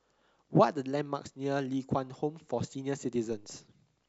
what are the landmarks near Ling Kwang Home for Senior Citizens